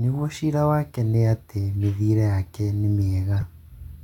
Ningũo cĩĩra wake nĩ atĩ mĩthiĩre yake nĩ mĩega